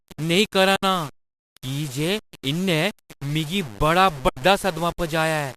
नेईं करा ना आं की जे इʼन्नै मिगी बड़ा बड्डा सदमा पजाया ऐ ।